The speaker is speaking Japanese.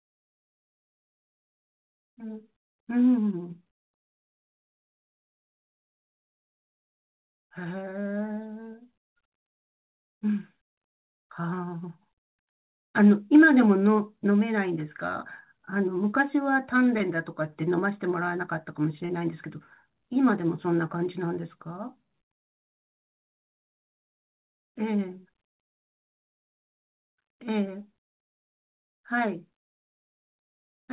うんうん。へえ。うんはあ。あの、今でもの飲めないんですかあの、昔は鍛錬だとかって飲ましてもらわなかったかもしれないんですけど、今でもそんな感じなんですかええ、ええ、はい、え